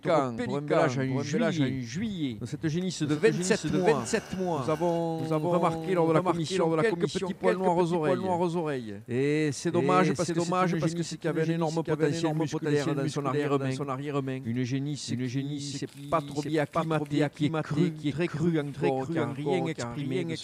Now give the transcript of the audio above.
taureau Pélican pour un âge en juillet. Dans cette génisse de 27 mois, nous avons remarqué lors de la commission quelques petits poils noirs aux oreilles. Et c'est dommage parce que c'est une génisse qui avait un énorme potentiel musculaire dans son arrière-main. Une génisse qui s'est pas trop bien acclimatée, qui est crue, très crue encore, qui n'a rien